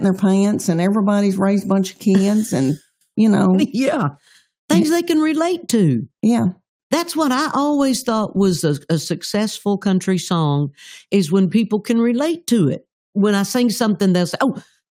in their pants and everybody's raised a bunch of kids and, you know. yeah. Things they can relate to. Yeah. That's what I always thought was a, a, successful country song is when people can relate to it. When I sing something, they'll say, Oh,